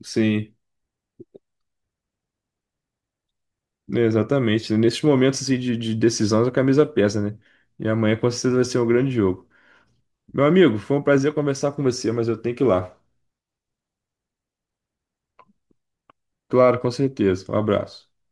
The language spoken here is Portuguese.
Sim, né, exatamente. Nesses momentos assim, de, de decisão, a camisa pesa, né? E amanhã com certeza vai ser um grande jogo. Meu amigo, foi um prazer conversar com você, mas eu tenho que ir lá. Claro, com certeza. Um abraço.